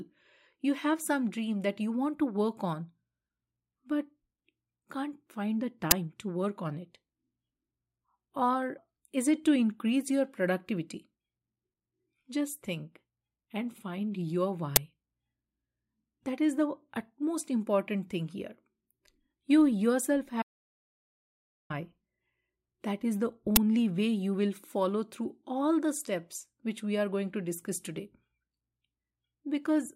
You have some dream that you want to work on, but can't find the time to work on it? Or is it to increase your productivity? Just think and find your why. That is the utmost important thing here. You yourself have why. That is the only way you will follow through all the steps which we are going to discuss today. Because,